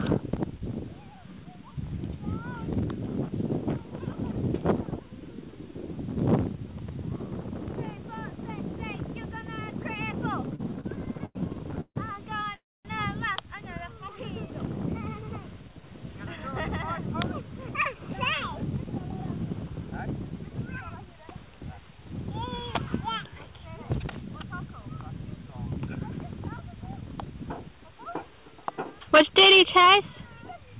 What did he chase?